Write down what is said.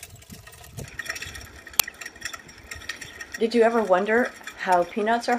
Did you ever wonder how peanuts are